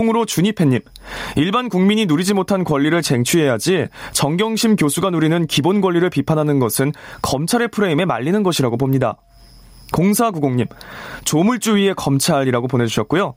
콩으로 준이팬님, 일반 국민이 누리지 못한 권리를 쟁취해야지 정경심 교수가 누리는 기본 권리를 비판하는 것은 검찰의 프레임에 말리는 것이라고 봅니다. 0490님, 조물주의의 검찰이라고 보내주셨고요.